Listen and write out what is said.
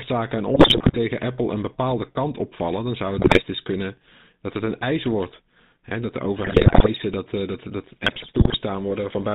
rechtszaken en onderzoeken tegen Apple een bepaalde kant opvallen, dan zou het best eens kunnen dat het een eis wordt. dat de overheden eisen dat, eh, dat, dat apps toegestaan worden van